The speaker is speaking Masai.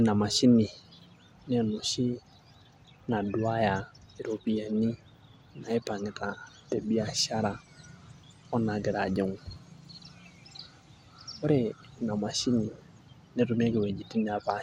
ina mashini naduaya iropiyiani naipang'ita te biashara onaagira ajing'u. ore ina mashini netumieki iwuejitin nepaasha